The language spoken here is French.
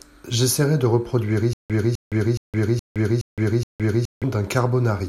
j'essaierai de reproduire d'un carbonari.